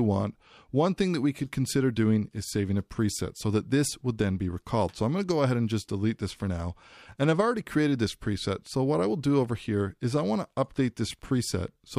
want, one thing that we could consider doing is saving a preset so that this would then be recalled. So I'm going to go ahead and just delete this for now. And I've already created this preset. So what I will do over here is I want to update this preset so